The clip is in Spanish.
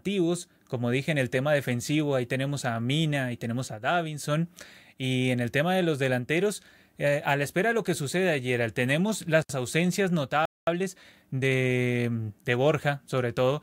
llamativos. Como dije, en el tema defensivo, ahí tenemos a Mina y tenemos a Davinson. Y en el tema de los delanteros, eh, a la espera de lo que sucede ayer, tenemos las ausencias notables de, de Borja, sobre todo,